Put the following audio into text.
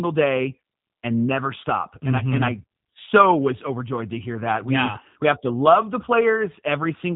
day and never stop. And mm-hmm. I and I mm-hmm so was overjoyed to hear that. We yeah. we have to love the players every single